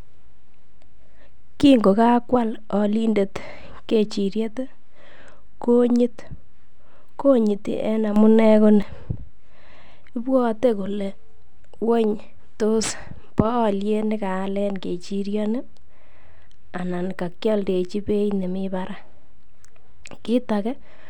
Kingo kakwal olindet kechiriet konyit. Konyiti en amune ko ni ibwote kole ngwany tos bo olyet ne kaalen kerchiryoi anan kokioldechi beit nemi barak? Kiit age